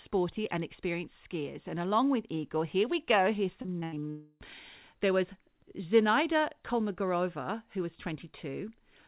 sporty and experienced skiers. And along with Igor, here we go, here's some names. There was Zinaida Kolmogorova, who was 22,